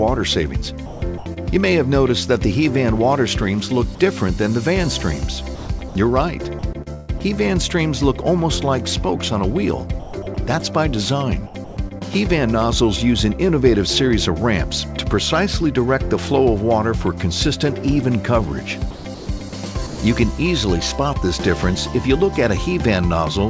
water savings. You may have noticed that the HE-VAN water streams look different than the VAN streams. You're right. HE-VAN streams look almost like spokes on a wheel. That's by design. HE-VAN nozzles use an innovative series of ramps to precisely direct the flow of water for consistent, even coverage. You can easily spot this difference if you look at a HE-VAN nozzle